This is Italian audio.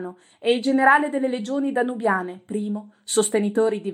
e il generale delle legioni danubiane, Primo, sostenitori di